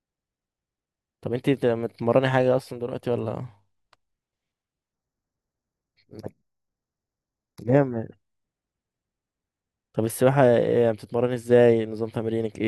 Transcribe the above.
طب انت بت- بتتمرني حاجة اصلا دلوقتي ولا جامد طب السباحة ايه يعني بتتمرني ازاي نظام تمرينك